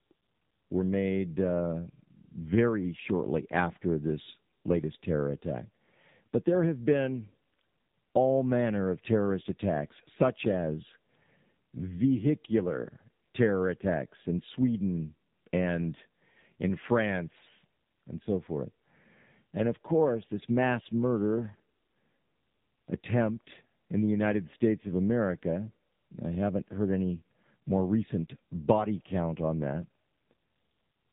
were made uh, very shortly after this latest terror attack. But there have been all manner of terrorist attacks, such as vehicular terror attacks in Sweden and in France and so forth. And of course, this mass murder attempt in the United States of America I haven't heard any more recent body count on that,